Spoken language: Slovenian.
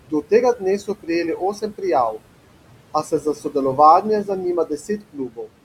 Do tega dne so prejeli osem prijav, a se za sodelovanje zanima deset klubov.